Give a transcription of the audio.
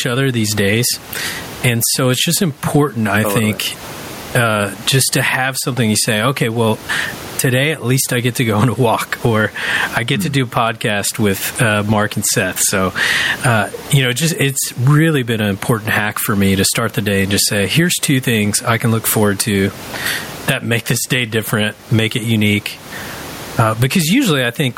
other these days. And so it's just important, I, think, uh, just to have something you say, okay, well, today at least I get to go on a walk or I get mm. to hmm. do podcast with uh, Mark and Seth. So, uh, you know, just it's really been an important hack for me to start the day and just say, here's two things I can look forward to that make this day different, make it unique. Uh, because usually I think